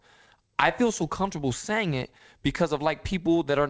I feel so comfortable saying it because of like people that are